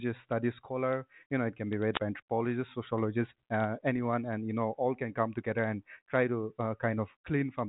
studies scholar, you know, it can be read by anthropologists, sociologists, uh, anyone, and, you know, all can come together and try to uh, kind of clean from